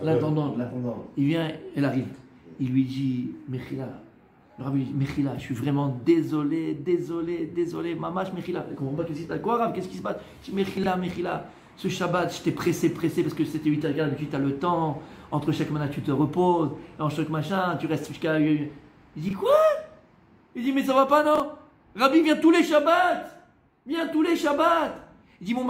L'intendante, Il vient, elle arrive. Il lui dit Mechila. Le lui dit Mechila, je suis vraiment désolé, désolé, désolé. Mamash Mechila. Elle comprend pas qu'est-ce qui se passe. Quoi, Rav Qu'est-ce qui se passe Je dis Mechila, Mechila. Ce Shabbat, t'ai pressé, pressé parce que c'était 8h, tu as le temps. Entre chaque manat, tu te reposes. en chaque machin, tu restes jusqu'à. Euh, il dit Quoi il dit, mais ça va pas, non Rabbi vient tous les Shabbat Viens tous les Shabbat Il dit, mon